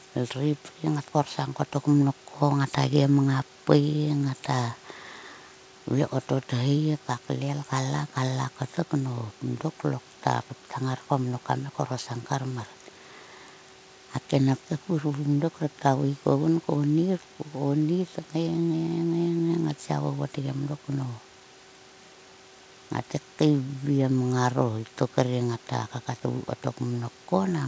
Ireip ri ngat korsang ko mnok ko ngata gem nga pui ngata vle kotothi ka klel khala khala kotok dok nap klokta ptang ngar kotok mnok kam ngai korsang kar mar. A kenap te kvurvrun dok. Krekta veik ogun konit. Ko konit kngai ngai. Ngat sia vovotgem dok nop. Ngate keiviem ngaro itok ri ngata kakatvu kotok mnok ko nang